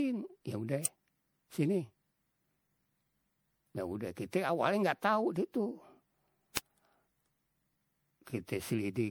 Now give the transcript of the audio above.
ya udeh sini. Ya udeh, kite awalnye nggak tahu deh tu, kite selidikin